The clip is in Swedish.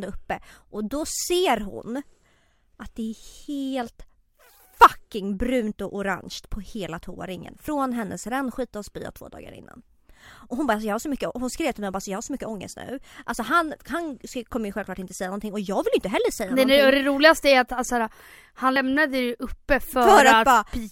uppe. Och då ser hon att det är helt fucking brunt och orange på hela toaringen. Från hennes rännskita och spya två dagar innan. Och hon bara, alltså, jag har så mycket, hon skrev till mig och bara, alltså, jag har så mycket ångest nu. Alltså han, han kommer ju självklart inte säga någonting och jag vill inte heller säga det, någonting. Det, det roligaste är att alltså, han lämnade ju uppe för, för att, att bara, pika